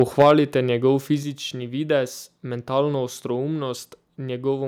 Pohvalite njegov fizični videz, mentalno ostroumnost, njegovo